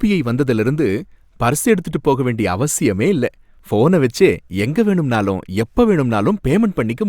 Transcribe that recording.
UPI வந்ததுல இருந்து பர்ஸ எடுக்கிட்டு போக வேண்டிய அவசியமே இல்ல. ஃபோன வச்சே எங்க வேணும்னாலும் எப்ப வேணும்னாலும் பேமண்ட் பண்ணிக்க